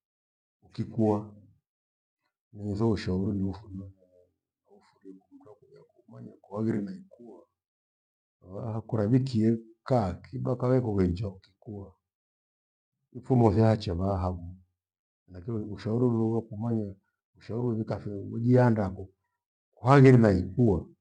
ukikua netho ushauri nilefumanya niufurie kumka kuwia kumanya kuhaghire naikuwa. Vaha kuravikie khaa akiba kawe kughenja ukikua. Mfumo usiache vaha mnu na kilo ukishauri uroro kumanya ushauri uvika fia ujiandaa kwaaghire nahiyo ikua